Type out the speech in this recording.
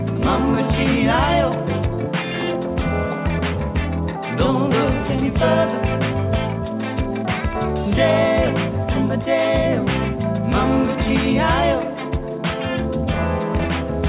Mama I O. Don't look any further. Mama I O.